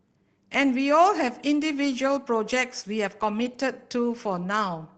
and we all have individual projects we have committed to for now